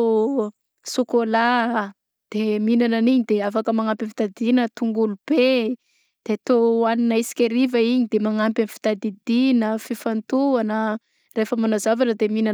zao sôkôla de mihignana agniny de afaka magnampy amy fitadidiagna; tongolo be; de tô hohagnina iseky ariva igny de magnampy amy fitadidina, fifantoana rehefa manao zavatra de mihignana